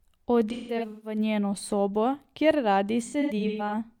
Odideva v njeno sobo, kjer radi sediva.